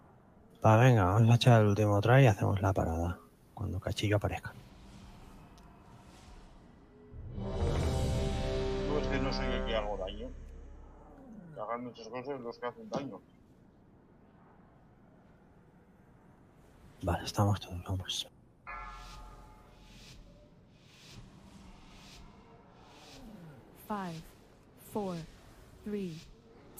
venga, vamos a echar el último try y hacemos la parada cuando Cachillo aparezca. No, es que no soy el que hago daño. Que hagan muchas cosas los que hacen daño. Vale, estamos todos, vamos. Five, four, three,